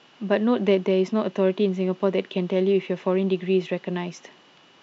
but note that there is no authority in Singapore that can tell you if your foreign degree is recognised